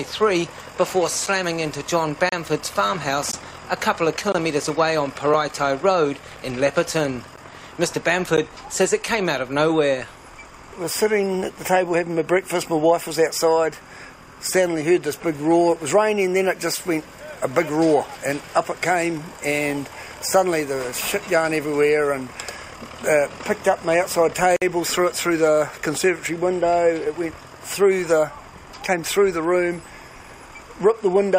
3 before slamming into John Bamford's farmhouse a couple of kilometres away on Paraitai Road in Lepperton. Mr Bamford says it came out of nowhere was sitting at the table having my breakfast. My wife was outside. Suddenly heard this big roar. It was raining, then it just went a big roar, and up it came, and suddenly there was shit yarn everywhere, and uh, picked up my outside table, threw it through the conservatory window. It went through the, came through the room, ripped the window